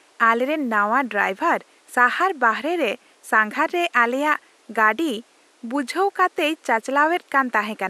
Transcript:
ᱟᱞᱮᱨᱮᱱ ᱱᱟᱶᱟ ᱰᱨᱟᱭᱵᱷᱟᱨ ᱥᱟᱦᱟᱨ ᱵᱟᱨᱦᱮ ᱨᱮ ᱥᱟᱸᱜᱷᱟᱨ ᱨᱮ ᱟᱞᱮᱭᱟᱜ ᱜᱟᱹᱰᱤ ᱵᱩᱡᱷᱦᱟᱹᱣ ᱠᱟᱛᱮᱭ ᱪᱟᱪᱟᱞᱟᱣᱮᱫ ᱠᱟᱱ ᱛᱟᱦᱮᱠᱟᱱᱟ